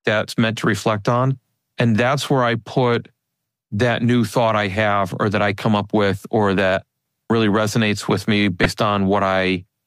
that's meant to reflect on. And that's where I put that new thought I have or that I come up with or that really resonates with me based on what I